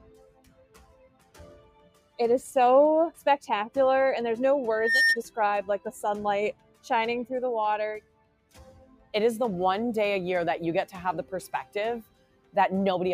It is so spectacular, and there's no words that could describe like the sunlight shining through the water. It is the one day a year that you get to have the perspective that nobody